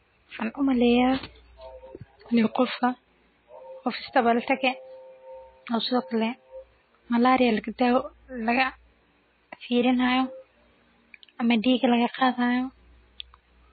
waxan u maleyaa in u qof isbital tage, oo sithokale malaria laga firini hayo, ama diig laga qaadi hayo,